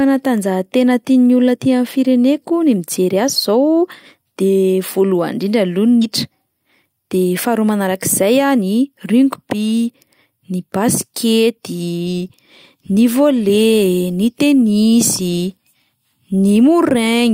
fanatanjahantena tian'ny olona aty amin'ny fireneko ny mijery azy izao de voalohany indrindra aloha ny kitra, de faharoa manarak'izay a ny rugby, ny baskety, ny volley, ny tennis i, ny moraingy,